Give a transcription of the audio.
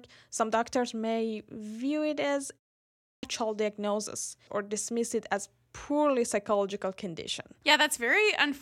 some doctors may view it as catch all diagnosis or dismiss it as poorly psychological condition. Yeah, that's very